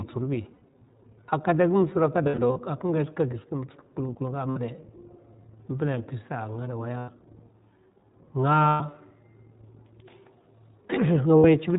mutsir bi akada gi mutsir kada ndou aka. Ngats aka gi skwi mutsur kilah kilah ambide nga a wai tsivid